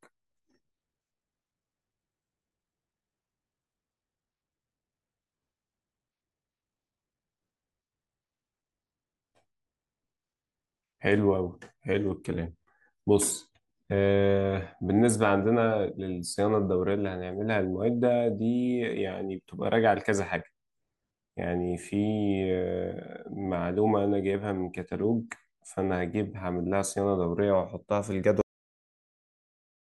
حلو قوي حلو الكلام بص آه بالنسبه عندنا للصيانه الدوريه اللي هنعملها المواد ده دي يعني بتبقى راجعه لكذا حاجه يعني في آه معلومه انا جايبها من كتالوج فانا هجيب هعمل لها صيانه دوريه واحطها في الجدول